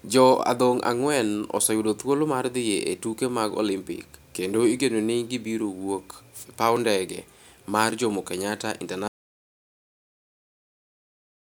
Jo adhong' ang'wen oseyudo thuolo mar dhi e tuke mag Olimpik kendo igeno ni gibiro wuok e paw ndege mar Jomo Kenyatta International